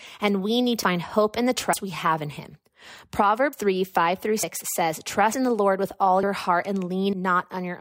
and we need to find hope in the trust we have in him. Proverbs 3 5 through 6 says, Trust in the Lord with all your heart and lean not on your